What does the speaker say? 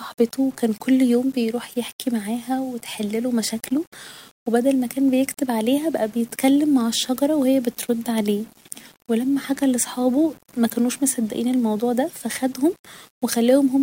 صاحبته و كان كل يوم بيروح يحكي معاها و تحلله مشاكله و بدل ما كان بيكتب عليها بقا بيتكلم مع الشجرة و هي بترد عليه و لما حكى لصحابه مكانوش مصدقين الموضوع ده فخدهم و خلاهم هما